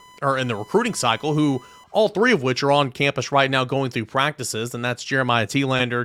or in the recruiting cycle, who all three of which are on campus right now going through practices, and that's Jeremiah T. Lander,